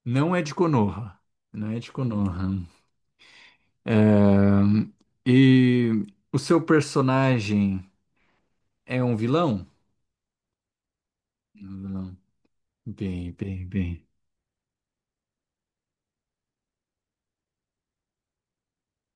Não é de Konoha. Não é de Konoha. É, E o seu personagem é um vilão? É um vilão. Bem, bem, bem.